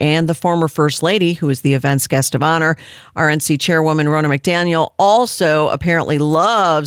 and the former First Lady, who is the event's guest of honor. RNC Chairwoman Ronna McDaniel also apparently loves